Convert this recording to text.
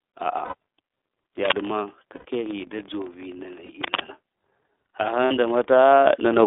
a'p yaɗ ma ka kehe da dzovi nana ina nana ta haŋ damata a'a nana